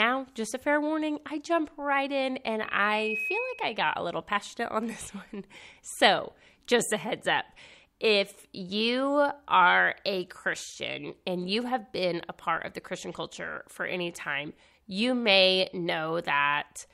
Now, just a fair warning, I jump right in and I feel like I got a little passionate on this one. So, just a heads up. If you are a Christian and you have been a part of the Christian culture for any time, you may know that